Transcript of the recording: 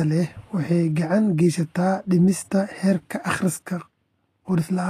leh waxay gacan ka geysataa dhimista heerka akhris-qoris